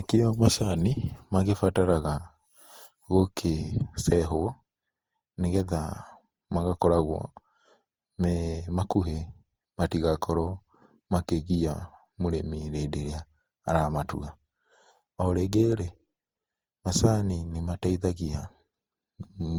nĩkĩo macani magĩbataraga gũkĩcehwo nĩgetha magakoragwo me makuhĩ matigakorwo makĩgia mũrĩmi hĩndĩ ĩrĩa aramatua. O rĩngĩ-rĩ, macani nĩmateithagia,